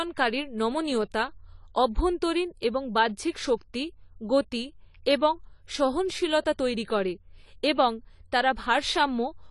অনুশীলনকারীর নমনীয়তা, অভ্যন্তরীণ এবং বাহ্যিক শক্তি, গতি এবং সহনশীলতা তৈরি করে, এবং তারা ভারসাম্য